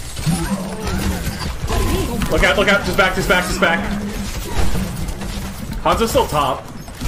Look out, look out, just back, just back, just back. Hanzo's still top.